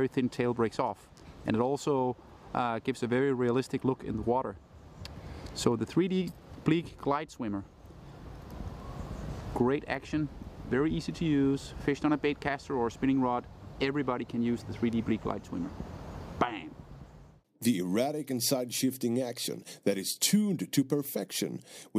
thin tail breaks off. And it also uh, gives a very realistic look in the water. So the 3D Bleak Glide Swimmer. Great action, very easy to use, fished on a bait caster or a spinning rod. Everybody can use the 3D Bleak Glide Swimmer time. The erratic and side shifting action that is tuned to perfection will